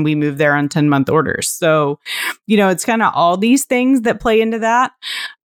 we moved there on 10 month orders. So, you know, it's kind of all these things that play into that.